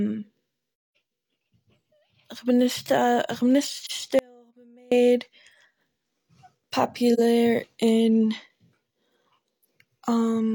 איך בין נישט א- איך בין נישט שטיל, מער פאפולער און